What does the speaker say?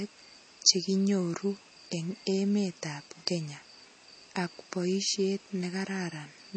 che kinyoru eng emetab Kenya ak boisiet nekararan